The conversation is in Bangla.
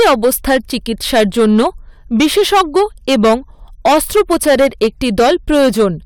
অবস্থার চিকিৎসার জন্য বিশেষজ্ঞ এবং অস্ত্রোপচারের একটি দল প্রয়োজন।